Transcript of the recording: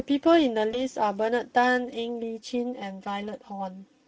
people in the list are Bernard Tan Ng Li Chin and Violet Oon